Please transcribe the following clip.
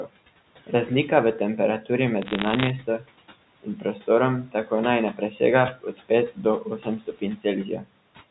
razlika v temperaturi med zunanjostjo in prostorom tako naj ne presega od pet do osem stopinj Celzija.